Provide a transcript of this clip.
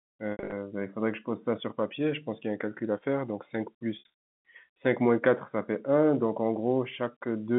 Euh, ben, il faudrait que je pose ça sur papier, je pense qu'il y a un calcul à faire. Donc 5 plus 5 moins 4 ça fait un. donc en gros chaque deux